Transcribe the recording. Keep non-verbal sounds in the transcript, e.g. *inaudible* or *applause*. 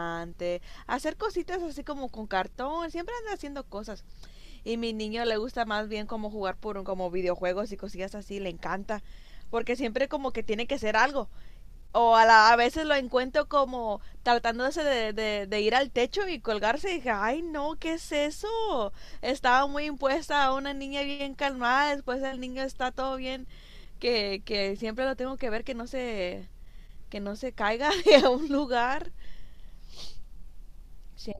hacer cositas así como con cartón, siempre anda haciendo cosas. Y mi niño le gusta más bien como jugar por un, como videojuegos y cosillas así, le encanta. Porque siempre como que tiene que ser algo. O a, la, a veces lo encuentro como tratándose de, de, de ir al techo y colgarse. Y dije, ay no, ¿qué es eso? Estaba muy impuesta a una niña bien calmada. Después el niño está todo bien. Que, que siempre lo tengo que ver que no se, que no se caiga *laughs* de un lugar. Siempre.